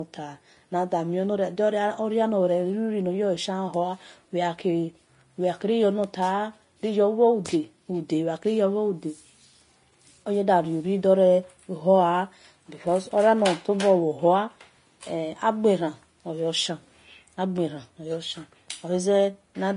tolor na damie oria na da mie ore yan ro-hua wel gha kil yirio re toor buolu de oye dore-ri-ri dore huaa because oria nor tobole wo hua agbe-ran oloshian agberian oloshian oleze